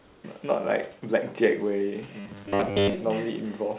not like like Jack way money is normally involved